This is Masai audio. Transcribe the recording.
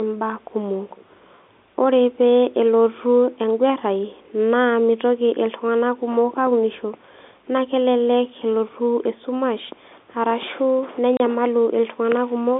imbaa kumok. Ore pee elotu enguarrai naa meitoki iltung'ana kumok aunisho naa kelelek elotu esumash arashu nenyamalu iltung'ana kumok